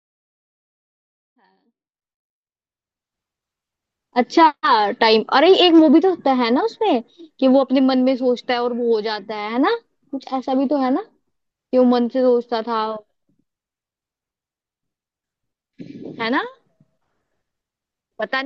हाँ अच्छा टाइम अरे एक मूवी तो होता है ना उसमें कि वो अपने मन में सोचता है और वो हो जाता है है ना कुछ ऐसा भी तो है ना कि वो मन से सोचता था है ना पता